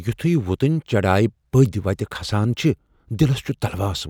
یُتھوٕے وُتٕنۍ چڈایہِ پدۍ وتہ كھسان چھِ ، دِلس چھُ تلواس